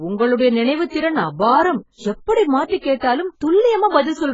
உங்களுடைய நினைவுத்திறன் அபாரம்! எப்படி மாத்தி கேட்டாலும் துல்லியமா பதில்